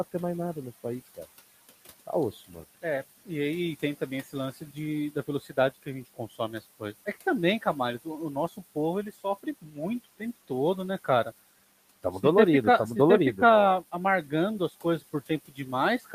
debater mais nada nesse país, cara. Tá osso, mano. É, e aí tem também esse lance de, da velocidade que a gente consome as coisas. É que também, Camales, o, o nosso povo ele sofre muito o tempo todo, né, cara? Tamo se dolorido, fica, tamo se dolorido. Se ficar amargando as coisas por tempo demais,